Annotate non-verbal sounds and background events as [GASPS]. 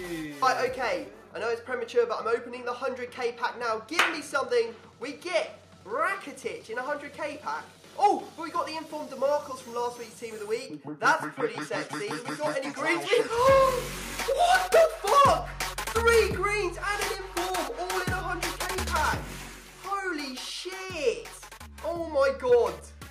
Right, okay. I know it's premature, but I'm opening the 100k pack now. Give me something. We get Rakitic in a 100k pack. Oh, but we got the informed DeMarcos from last week's Team of the Week. That's pretty sexy. We got any green... [GASPS] what the fuck?